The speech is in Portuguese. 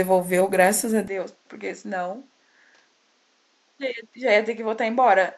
devolveu, graças a Deus, porque senão. Já ia ter que voltar embora.